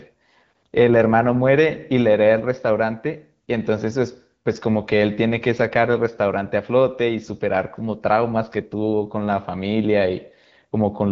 El hermano muere y le hereda el restaurante. Y entonces es pues como que él tiene que sacar el restaurante a flote y superar como traumas que tuvo con la familia y como con